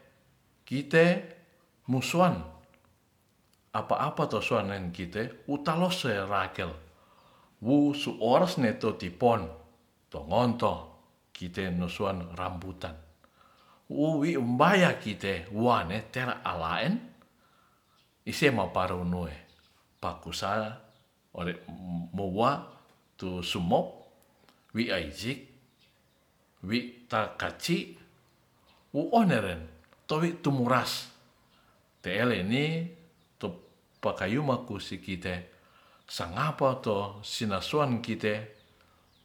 kite musuan apa apatu suan kite utalose rakel wu su oras ne totipon tongonto kite nusuan rambutan wuwi mbayakite wane tera alaen isema parunue pakusa ore mouwa tu sumok wiaijik wi'takaci wu oneren towi tumuras teeleni pakayumaku sikite sangapato sinassuan kite